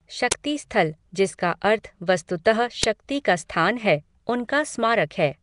शक्ति स्थल जिसका अर्थ वस्तुतः शक्ति का स्थान है, उनका स्मारक है।